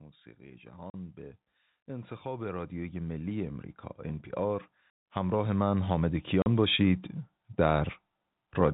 موسیقی جهان به انتخاب رادیوی ملی امریکا NPR همراه من حامد کیان باشید در